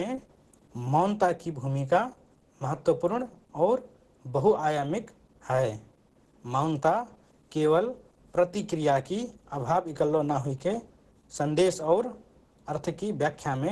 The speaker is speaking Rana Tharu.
मौनताकि भूमिका महत्वपूर्ण और बहुआयामिक हए । मौनता केवल प्रतिक्रियाकि अभाव इकल्लो नहुइके सन्देश और अर्थकि व्याख्यामे